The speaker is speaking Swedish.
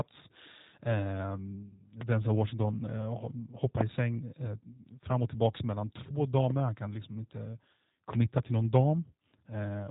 plats. Eh, Denzel Washington eh, hoppar i säng eh, fram och tillbaka mellan två damer. Han kan liksom inte committa till någon dam eh,